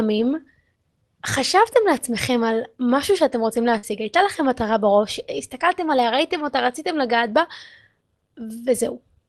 פעמים חשבתם לעצמכם על משהו שאתם רוצים להשיג, הייתה לכם מטרה בראש, הסתכלתם עליה, ראיתם אותה, רציתם לגעת בה, וזהו.